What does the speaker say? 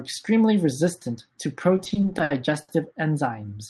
extremely resistant to protein digestive enzymes.